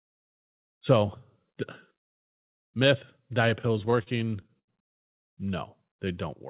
So, d- myth: diet pills working? No, they don't